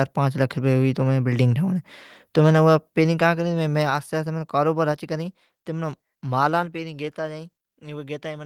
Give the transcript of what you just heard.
پانچ لکھ ھوی تو بلڈنگ ٹھوانڑیں۔ تو پھریں میں کا کریں آھستی آھستی کاروبار ھچ کریں، "مالان پھریں گیتا جائیں۔